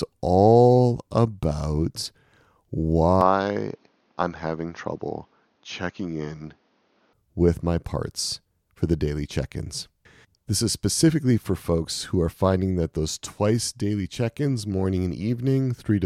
all about why I'm having trouble checking in with my parts for the daily check ins. This is specifically for folks who are finding that those twice daily check ins, morning and evening, three to